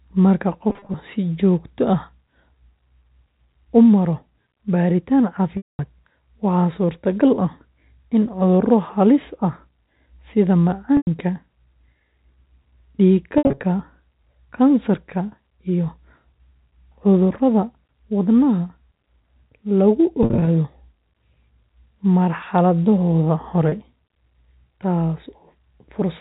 Marka qofku si joogto ah u maro baaritaan caafimaad, waxaa suurtagal ah in cudurro halis ah sida macaanka, dhiigkarka, kansarka, iyo cudurrada wadnaha lagu ogaado marxaladahooda hore, taasoo fursad